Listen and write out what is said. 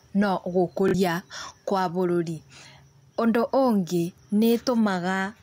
na gũkũria kwa bũrũri. Ũndũ ũngĩ, nĩ ĩtũmaga